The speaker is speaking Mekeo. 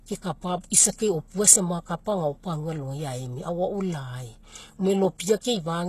isa akeopua sama kapa agao paguai aemia aoao lai gome lopia keifagai